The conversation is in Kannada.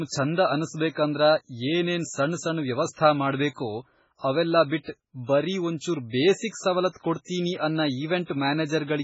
ಛಂದ ಅನಸ್ಬೇಕಂದ್ರ ಏನೇನ್ ಸಣ್ ಸಣ್ ವ್ಯವಸ್ಥಾ ಮಾಡ್ಬೇಕು ಅವೆಲ್ಲಾ ಬಿಟ್ ಬರೀ ಒಂಚೂರ್ ಬೇಸಿಕ್ ಸವಲತ್ ಕೊಡ್ತಿನಿ ಅನ್ನ ಇವೆಂಟ್ ಮ್ಯಾನೆಜರ್ಗಳಿಗಿ